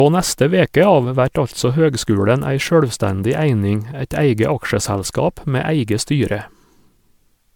neste veke av vert altså høgskulen ei sjølvstendig eining, eit eige aksjeselskap med eige styre.